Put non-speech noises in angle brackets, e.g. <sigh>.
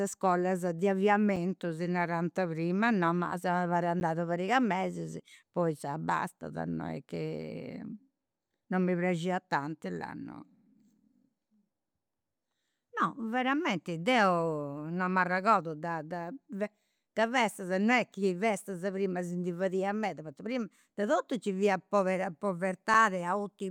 iscolas de aviamentu, si narant prima, no, ma seu andat una pariga de mesis, poi bastada, non est chi <hesitation> non mi praxiat tanti, là, no. No, veramenti deu non m'arregordu de de de festas non est chi festas prima si ndi fadiant meda, poita prima de totu nci fiat <hesitation> povertà a urtimu